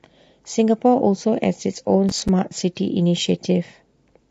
Singapore also has its own Smart City initiative